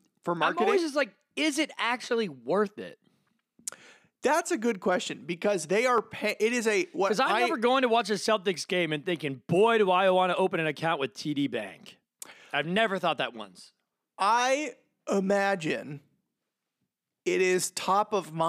for marketing? I'm always just like, is it actually worth it? That's a good question because they are. Pay- it is a what? Because I'm I, never going to watch a Celtics game and thinking, boy, do I want to open an account with TD Bank. I've never thought that once. I imagine it is top of